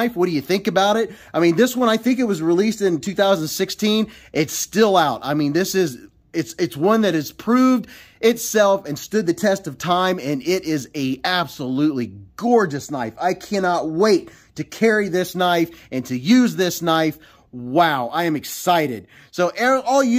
What do you think about it? I mean, this one, I think it was released in 2016. It's still out. I mean, this is it's it's one that has proved itself and stood the test of time and it is a absolutely gorgeous knife. I cannot wait to carry this knife and to use this knife. Wow, I am excited. So all you